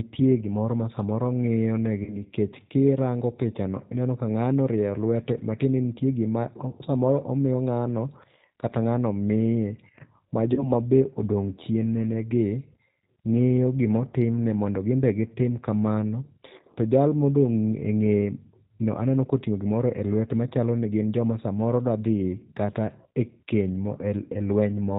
nitie gimoro ma samoro ng'iyonegi nikech kirango pichano ineno ka ng'ano orieyo lwete matiende ni nitie gima samoro omiyo ng'ano kata ng'ano miye ma joma be odong' chien ne gi ng'iyo gimotimne mondo gimbe gitim kamano. To jal modong' e ng'eye no aneno koting'o gimoro e lwete machalo ni gin joma samoro dwa dhi kata e keny e lweny